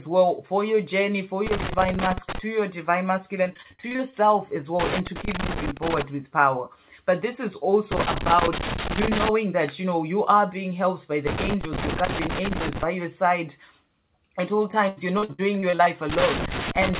well for your journey, for your divine mask, to your divine masculine, to yourself as well, and to keep moving forward with power. But this is also about you knowing that, you know, you are being helped by the angels, your guardian angels by your side, at all times you're not doing your life alone and you know